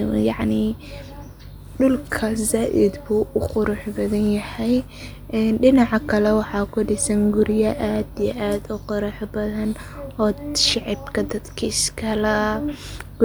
enviromentka, dulka zaid buu u qurux badhan yahay een dinaca kale waxa kudisan guriiya aad iyo aad u qurux badhan oo dadka shicibka iskalah